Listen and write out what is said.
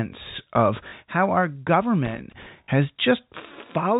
of how our government has just followed